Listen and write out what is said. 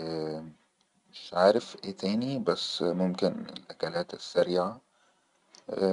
ءءمش عارف اي تاني بس ممكن الاكلات السريعة